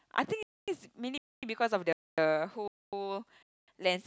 I think it's mainly because of the whole landscape